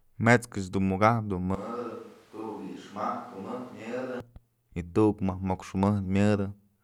Met'skëch dun mukapë dun mëdë tu'uk i'ix majk jumëjtë myëdë y tu'uk majk mox jumëjtë myëdë